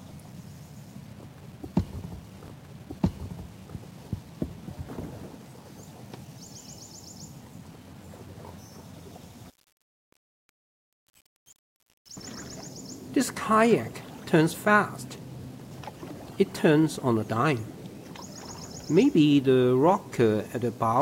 This kayak turns fast. It turns on a dime. Maybe the rocker at the bow